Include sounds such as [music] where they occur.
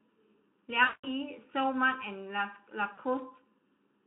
Liang Yi Seoul Mart and [unintelligible] Lacoste